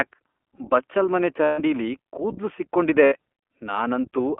ಬಚ್ಚಲ್ಮನೆ ಚರಂಡಿಲಿ ಕೂದ್ಲು ಸಿಕ್ಕೊಂಡಿದೆ. ನಾನಂತೂ